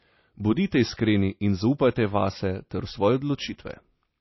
Bodite iskreni in zaupajte vase ter v svoje odločitve.